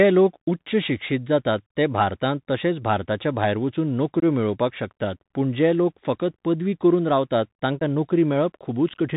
लोक उच्च शिक्षीत जातात ते भारतांत तशेंच भारताच्या भायर वचून नोकऱ्यो मेळोवपाक शकतात पूण जे लोक फकत पदवी करून रावतात तांकां नोकरी मेळप खुबूच कठीण